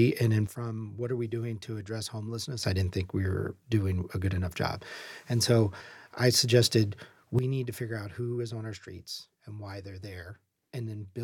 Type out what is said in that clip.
be. And then from what are we doing to address homelessness, I didn't think we were doing a good enough job. And so I suggested we need to figure out who is on our streets and why they're there, and then